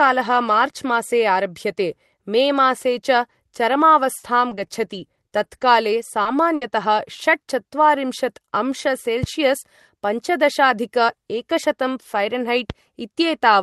मार्चमासे आरभ्यते, मेमासे च चरमावस्थां गच्छति तत्काले सामान्यतः षट्चत्वारिंशत् अंश सेल्सियस् पञ्चदशाधिक एकशतं फैरन्हैट् इत्येतावत्